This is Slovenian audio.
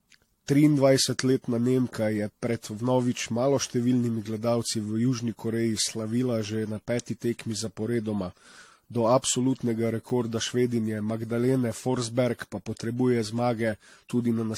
Triindvajsetletna Nemka je pred vnovič maloštevilnimi gledalci v Južni Koreji slavila že na peti tekmi zaporedoma, do absolutnega rekorda Švedinje Magdalene Forsberg pa potrebuje zmage tudi na